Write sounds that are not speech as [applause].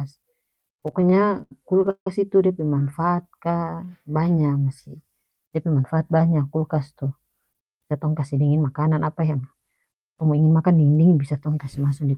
pokoknya kulkas itu dia pe manfaat ka banya masih dia pe manfaat banya kulkas tu [unintelligible] tong kase dingin makanan apa yang tong mo ingin makan dingin dingin bisa tong kase maso di